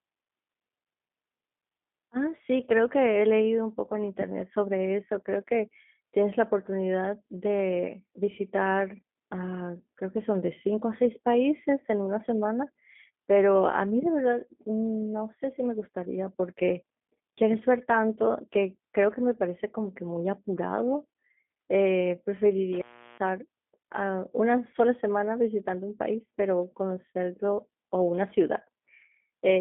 Ah, sí, creo que he leído un poco en internet sobre eso. Creo que tienes la oportunidad de visitar, ah, creo que son de cinco a seis países en una semana, pero a mí de verdad mm, no sé si me gustaría porque quieres ver tanto que creo que me parece como que muy apurado Eh, preferiría pasar ah, una sola semana visitando un país, pero conocerlo, o una ciudad,